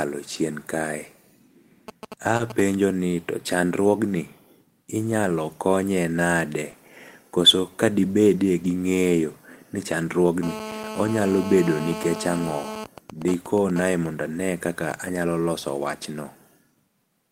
chien kae. Apenjo ni to chandruogni, inyalo konye nade? Kose kadibede gi ng'eyo ni chandruogni onyalo bedo nikech ang'o? Dikonae mondo ane kaka anyalo loso wachno.